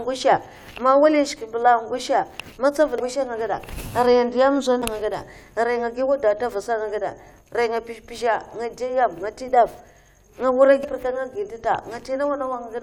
ngosha man wali n'shka mbula ngosha ngosha ana gada aran an ndiya nzaun anga gada aran nga gi wadata avasa anga gada arai nga mpez'mpeza nga de nyam nga nte daf, anga wurè pirèk anga gi ntenta nga nti nawa nawa anga gada